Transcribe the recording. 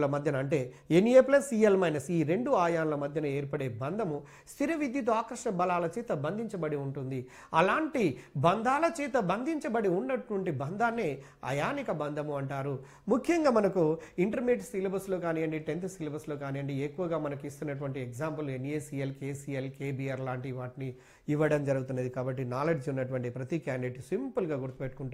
మధ్యన అంటే ఎన్ఏ plus CL minus ఈ రెండు ఆయాన్ల మధ్యన ఏర్పడే బంధము స్థిర విద్యుత్ ఆకర్షణ బలాల చేత బంధించ బంధించబడి ఉంటుంది అలాంటి బంధాల చేత బంధించబడి ఉన్నటువంటి బంధాన్నే అయానిక బంధము అంటారు ముఖ్యంగా మనకు ఇంటర్మీడియట్ సిలబస్లో కానివ్వండి టెన్త్ సిలబస్లో కానివ్వండి ఎక్కువగా మనకి ఇస్తున్నటువంటి ఎగ్జాంపుల్ ఎన్ఏసిఎల్ కేసీఎల్ కేబిఆర్ లాంటి వాటిని ఇవ్వడం జరుగుతున్నది కాబట్టి నాలెడ్జ్ ఉన్నటువంటి ప్రతి క్యాండిడేట్ సింపుల్గా గుర్తుపెట్టుకుంటాడు